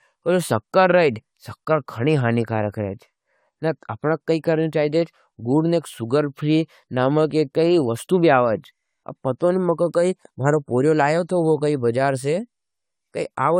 गुड सककर रहे हज, सककर खानी हानी कारक रहे हज। नहीं, अपना काई करने चाहिए हज, गुड ने एक सुगर फ्री नामा के काई वस्तू भी आओज। पतवने में काई मारो पोजो लायो थो। वो काई बजार से, काई आओज